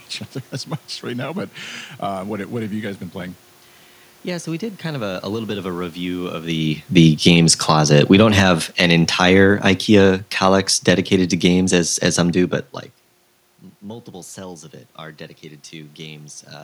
each other as much right now. But uh, what what have you guys been playing? Yeah, so we did kind of a, a, little bit of a review of the the games closet. We don't have an entire IKEA Kallax dedicated to games as as some do, but like m- multiple cells of it are dedicated to games.